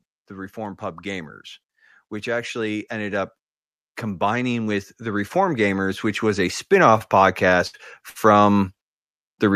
the Reformed Pub Gamers, which actually ended up combining with the Reformed Gamers, which was a spin-off podcast from the